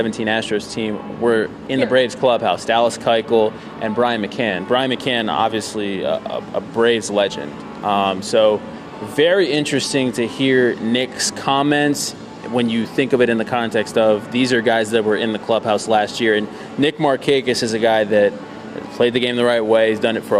Astros team were in the Braves clubhouse, Dallas Keuchel and Brian McCann. Brian McCann, obviously a, a Braves legend. Um, so very interesting to hear Nick's comments when you think of it in the context of these are guys that were in the clubhouse last year. And Nick Markakis is a guy that – played the game the right way. He's done it for a